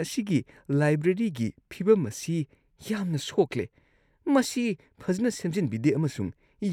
ꯑꯁꯤꯒꯤ ꯂꯥꯏꯕ꯭ꯔꯦꯔꯤꯒꯤ ꯐꯤꯕꯝ ꯑꯁꯤ ꯌꯥꯝꯅ ꯁꯣꯛꯂꯦ ; ꯃꯁꯤ ꯐꯖꯅ ꯁꯦꯝꯖꯤꯟꯕꯤꯗꯦ ꯑꯃꯁꯨꯡ